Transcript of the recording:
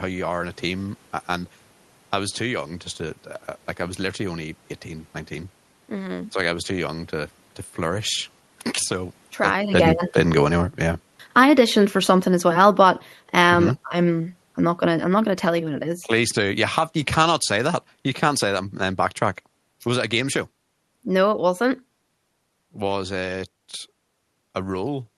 how you are in a team and I was too young just to uh, like I was literally only 18 19 mm-hmm. so like I was too young to to flourish so try it, again. Didn't, didn't, go anywhere. Yeah. I auditioned for something as well, but um, mm-hmm. I'm I'm not gonna I'm not gonna tell you what it is. Please do. You have you cannot say that. You can't say that and, and backtrack. Was it a game show? No, it wasn't. Was it a role